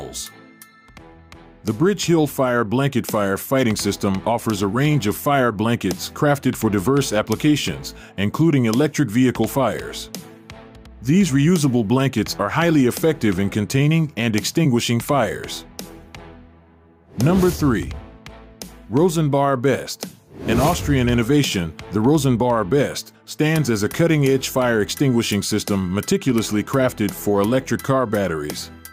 tunnels. The Bridgehill Fire Blanket Fire Fighting System offers a range of fire blankets crafted for diverse applications, including electric vehicle fires. These reusable blankets are highly effective in containing and extinguishing fires. Number 3. Rosenbauer Best An Austrian innovation, the Rosenbauer Best stands as a cutting-edge fire extinguishing system meticulously crafted for electric car batteries.